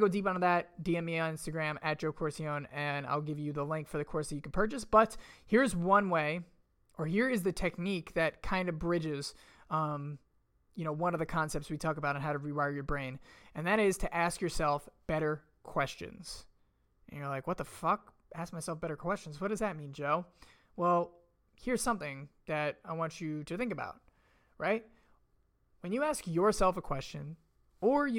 go deep onto that dm me on instagram at joe Corcione, and i'll give you the link for the course that you can purchase but here's one way or here is the technique that kind of bridges um, you know one of the concepts we talk about on how to rewire your brain and that is to ask yourself better questions and you're like what the fuck ask myself better questions what does that mean joe well here's something that i want you to think about right? When you ask yourself a question or you